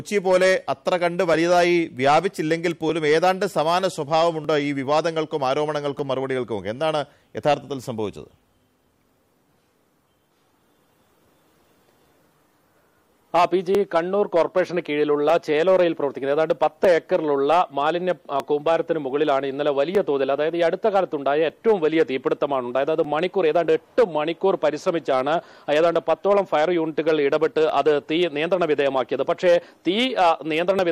കൊച്ചി പോലെ അത്ര കണ്ട് വലിയതായി വ്യാപിച്ചില്ലെങ്കിൽ പോലും ഏതാണ്ട് സമാന സ്വഭാവമുണ്ടോ ഈ വിവാദങ്ങൾക്കും ആരോപണങ്ങൾക്കും മറുപടികൾക്കും എന്താണ് യഥാർത്ഥത്തിൽ സംഭവിച്ചത് ആ പി ജി കണ്ണൂർ കോർപ്പറേഷന് കീഴിലുള്ള ചേലോറയിൽ പ്രവർത്തിക്കുന്നത് ഏതാണ്ട് പത്ത് ഏക്കറിലുള്ള മാലിന്യ കൂമ്പാരത്തിന് മുകളിലാണ് ഇന്നലെ വലിയ തോതിൽ അതായത് ഈ അടുത്ത കാലത്തുണ്ടായ ഏറ്റവും വലിയ തീപിടുത്തമാണ് ഉണ്ടായത് അത് മണിക്കൂർ ഏതാണ്ട് എട്ട് മണിക്കൂർ പരിശ്രമിച്ചാണ് ഏതാണ്ട് പത്തോളം ഫയർ യൂണിറ്റുകൾ ഇടപെട്ട് അത് തീ നിയന്ത്രണ വിധേയമാക്കിയത് പക്ഷേ തീ നിയന്ത്രണ